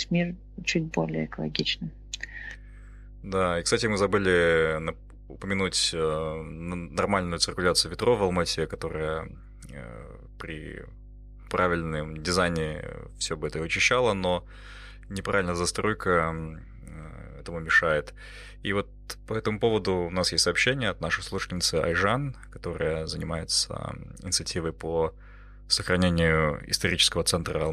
мир чуть более экологичным. Да, и, кстати, мы забыли упомянуть э, нормальную циркуляцию ветров в Алмате, которая э, при правильном дизайне все бы это очищала, но неправильная застройка э, этому мешает. И вот по этому поводу у нас есть сообщение от нашей слушательницы Айжан, которая занимается инициативой по сохранению исторического центра